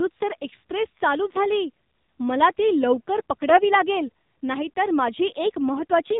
Amritsar express चालू झाली. मला ती लवकर पकडावी लागेल नाहीतर माझी एक महत्त्वाची